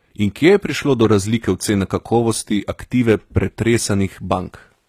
In kje je prišlo do razlike ocene kakovosti aktive pretresanih bank?